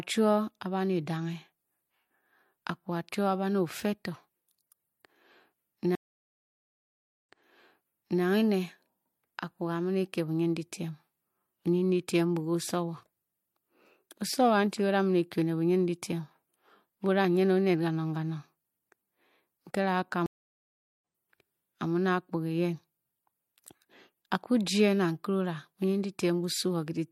chor a bale bo deng apkor chor bale oker tor ene apkprga a mni ker bo yen letem bo yen letem embu osowor osowor han chi haga o'ye mani ge o'nel bo yen letem inbo bara yen o'nel kanur kanur nkere akan amuli aphorga yen aku na utse ora boye letem mbu